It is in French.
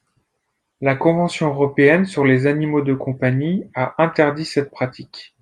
La Convention européenne sur les animaux de compagnie a interdit cette pratique.